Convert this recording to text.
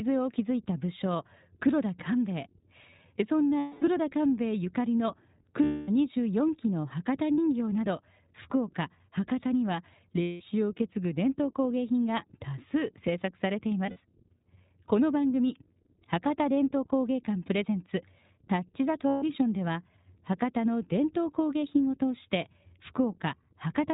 を築いた武将黒田官兵衛そんな黒田官兵衛ゆかりの黒24期の博多人形など福岡博多には歴史を受け継ぐ伝統工芸品が多数制作されていますこの番組博多伝統工芸館プレゼンツタッチ・ザ・トディションでは博多の伝統工芸品を通して福岡博多